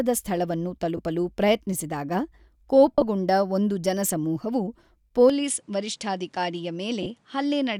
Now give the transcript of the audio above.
ಸ್ಥಳವನ್ನು ತಲುಪಲು ಪ್ರಯತ್ನಿಸಿದಾಗ ಕೋಪಗೊಂಡ ಒಂದು ಜನಸಮೂಹವು ಪೊಲೀಸ್ ವರಿಷ್ಠಾಧಿಕಾರಿಯ ಮೇಲೆ ಹಲ್ಲೆ